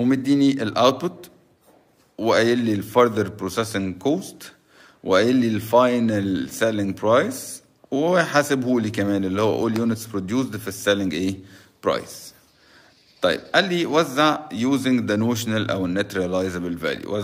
ومديني الاوتبوت وقايل لي الفرذر بروسيسنج كوست وقايل لي الفاينل سيلينج برايس وحاسبه لي كمان اللي هو اول يونتس بروديوسد في السيلينج ايه برايس طيب قال لي وزع using the notional او النت ريلايزبل فاليو